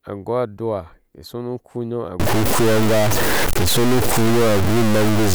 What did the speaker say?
a gona adua ukuu nyom agonu ukuyanga ukuyom a goni inangbi